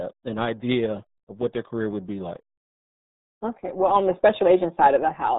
an idea of what their career would be like? Okay. Well, on the special agent side of the house,